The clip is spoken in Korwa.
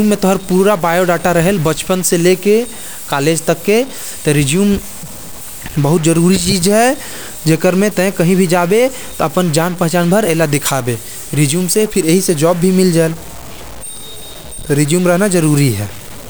काम चल जाहि।